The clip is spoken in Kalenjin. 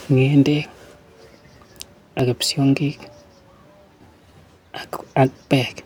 ng'endek ak kipsongik ak peek